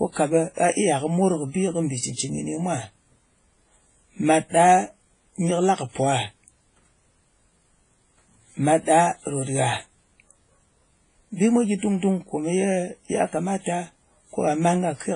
ka ɓe a iya kɨ morkɨbi kɨ́ mbì cɨn-cɨn kɨni mwa? Mat ɗa, nyɨ kɨ la kɨ po a? Mat ɗa ròt ghà? Bi mwa gyɨ dung-dung komeye ya kamata ko gha man kake